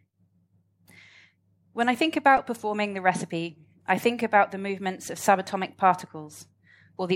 When I think about performing the recipe, I think about the movements of subatomic particles or the